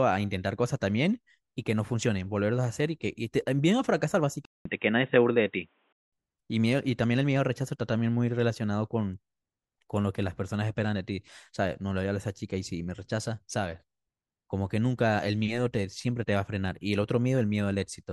a intentar cosas también y que no funcionen, volverlas a hacer y que y te- el miedo a fracasar básicamente, que nadie se burle de ti. Y, miedo, y también el miedo al rechazo está también muy relacionado con, con lo que las personas esperan de ti. ¿Sabes? No le voy a hablar a esa chica y si me rechaza, ¿sabes? Como que nunca, el miedo te, siempre te va a frenar. Y el otro miedo, el miedo al éxito.